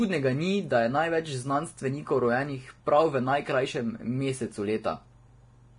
čudnega ni, da je največ znanstvenikov rojenih prav v najkrajšem mesecu leta.